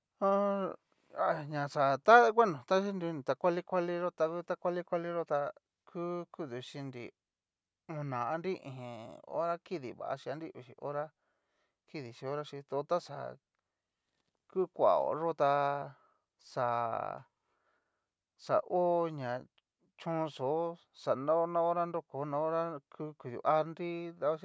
Ha ha. ña xa tá ha bueno ta xhinruri, ta luali luali yó tá, ta ngu ta kuali kuali yó tá, mkú kuduchí nri ono nri íín hora kidivachí anri uxi hora kidichí hora chí, totaxa kú kuayó tá xá. xa ho ña chónxo. xanao na hora nroko na hora ku kudio anri dabaxhichi